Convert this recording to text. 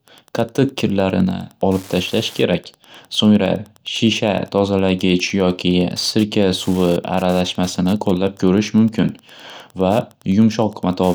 qattiq kirlarini olib tashlash kerak so'ngra shisha tozalagich yoki sirka suvi aralashmasini qo'llab ko'rish mumkin va yumshoq mato